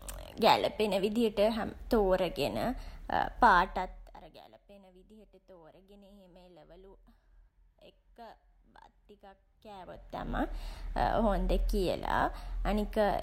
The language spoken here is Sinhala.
ගැළපෙන විදිහට තෝරගෙන පාටත් අර ගැළපෙන විදිහට තෝරගෙන එහෙම එළවලු එක්ක බත් ටිකක් කෑවොත් තමා හොඳ කියලා. අනික